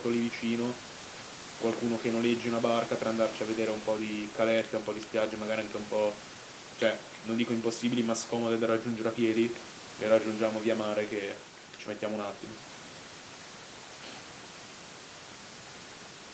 lì vicino, qualcuno che noleggi una barca per andarci a vedere un po' di calette, un po' di spiagge, magari anche un po' cioè, non dico impossibili, ma scomode da raggiungere a piedi, le raggiungiamo via mare che ci mettiamo un attimo.